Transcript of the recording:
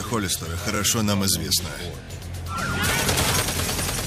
Холлистера хорошо нам известна.